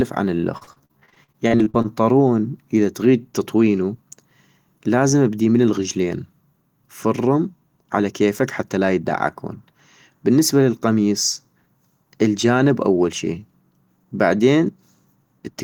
عن الخ، - يعني البنطرون اذا تغيد تطوينو لازم ابدي من الغجلين، فرم على كيفك حتى لا يدعكون،- بالنسبة للقميس الجانب اول شي بعدين